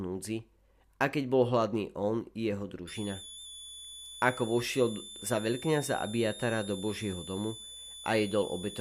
núdzi a keď bol hladný on i jeho družina. Ako vošiel za veľkňaza Abiatara do Božieho domu a jedol